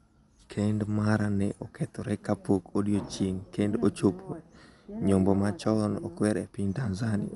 Kend mara ne okethore kapok odiechieng’ kend ochopo’ Nyombo ma chon okwer e piny Tanzania,